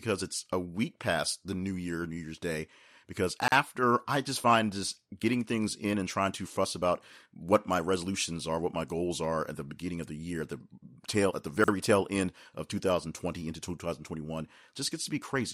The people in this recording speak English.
because it's a week past the new year, New Year's Day. Because after I just find just getting things in and trying to fuss about what my resolutions are, what my goals are at the beginning of the year, at the tail at the very tail end of 2020 into 2021 just gets to be crazy.